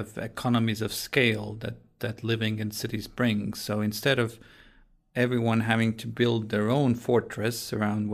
of economies of scale that that living in cities brings. So instead of everyone having to build their own fortress around